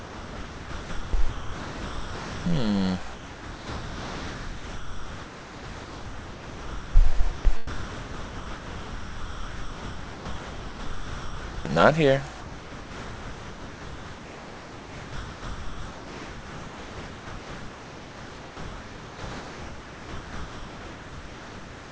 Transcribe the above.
Hmm. Not here.